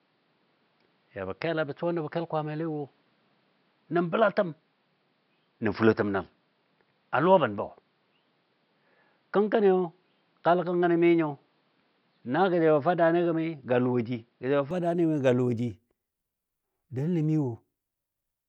yɔbə kela bə suwa nəbɔ kel Kwaamaile wo nan bəlatəm nən fulotəm nəl a lʊwa ban bɔ. Kənkəni kalɔ kənkəni mi nyo na, gə ja yɔ fa daani gəm gə lʊwa ji, ja yɔ fa daani gəmi ga lʊwa ji. Deləni mi wo